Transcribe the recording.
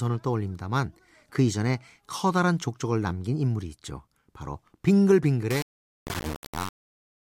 떠올립니다만 그 이전에 커다란 족족을 남긴 인물이 있죠. 바로 빙글빙글의 남입니다.